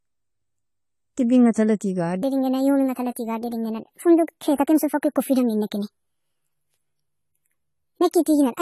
tibinga talatiga adedingina youminga talatiga adedinginan fondog hita kemso fokel kufidangi ninakini naji tigjinan